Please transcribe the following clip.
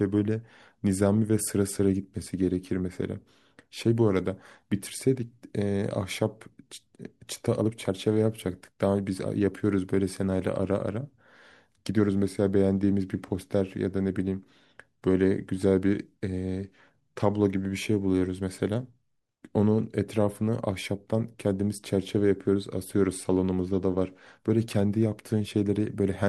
böyle nizami ve sıra sıra gitmesi gerekir mesela. Şey bu arada bitirseydik e, ahşap çı- çıta alıp çerçeve yapacaktık. Daha biz a- yapıyoruz böyle Sena'yla ara ara. Gidiyoruz mesela beğendiğimiz bir poster ya da ne bileyim böyle güzel bir e, tablo gibi bir şey buluyoruz mesela. Onun etrafını ahşaptan kendimiz çerçeve yapıyoruz, asıyoruz. Salonumuzda da var. Böyle kendi yaptığın şeyleri, böyle